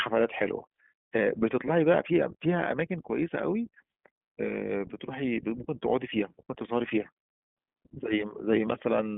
حفلات حلوه آه، بتطلعي بقى فيها فيها اماكن كويسه قوي آه، بتروحي ممكن تقعدي فيها ممكن تسهري فيها زي زي مثلا